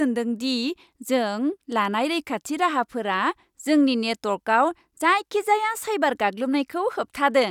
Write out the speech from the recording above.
गोजोनदों दि जों लानाय रैखाथि राहाफोरा जोंनि नेटअवार्कआव जायखिजाया साइबार गाग्लोबनायखौ होबथादों।